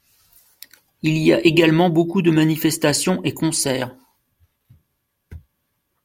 Il y a également beaucoup de manifestations et concerts.